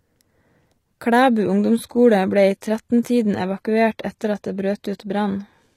Klæbu ungdomsskole ble i 13-tiden evakuert etter at det brøt ut brann.